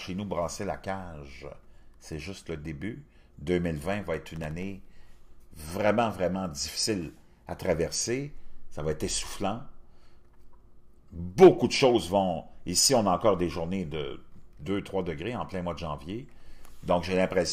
chez nous, brasser la cage. C'est juste le début. 2020 va être une année vraiment, vraiment difficile à traverser. Ça va être essoufflant beaucoup de choses vont... Ici, on a encore des journées de 2-3 degrés en plein mois de janvier. Donc, j'ai l'impression